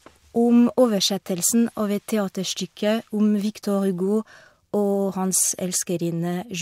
om oversettelsen av et teaterstykke om Victor Hugo og hans elskerinne